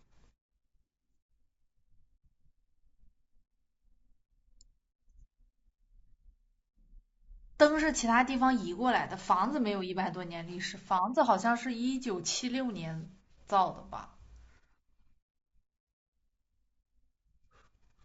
灯是其他地方移过来的，房子没有一百多年历史，房子好像是一九七六年造的吧？